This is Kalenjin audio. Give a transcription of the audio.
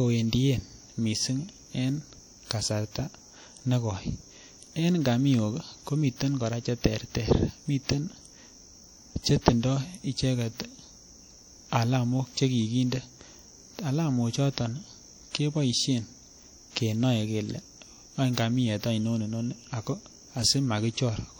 kotokowendien missing en kasarta nekoi, en ngamiok komiten kora cheterter miten chetindoik icheket ii alamok chekikinde, alamo choton keboisien kenoe kele wan ngamiet ainon inoni ako asimakichor